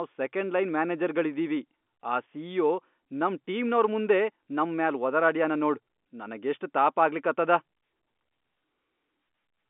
Second line ಮ್ಯಾನೇಜರ್ಗಳಿದ್ದೀವಿ, ಆ CEO. ನಮ್ ಟೀಮ್ನವ್ರ್ ಮುಂದೇ ನಮ್ ಮ್ಯಾಲ್ ವದರಾಡ್ಯಾನ ನೋಡ್, ನನಗೆಷ್ಟ್ ತಾಪ್ ಆಗ್ಲಿಕತ್ತದ.